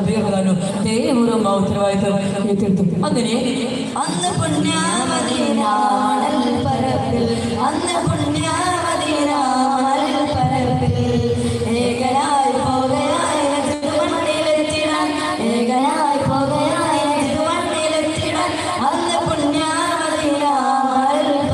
ഹബീർ ഖാനും ധൈര്യപൂർവ്വം ആ ഉത്തരവാദിത്തം ഏറ്റെടുത്തു അങ്ങനെ അന്ന് പുണ്യാമതി അന്ന് പുണ്യാ